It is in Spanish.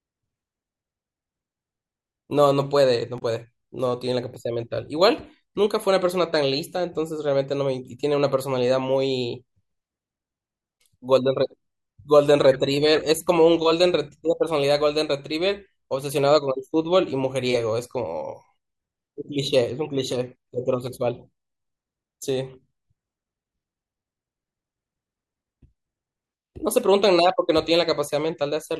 No, no puede, no puede. No tiene la capacidad mental. Igual, nunca fue una persona tan lista, entonces realmente no me... Y tiene una personalidad muy golden, re- golden retriever. Es como un golden, ret- una personalidad golden retriever obsesionado con el fútbol y mujeriego. Es como un cliché, es un cliché heterosexual. Sí, no se preguntan nada porque no tienen la capacidad mental de hacerlo.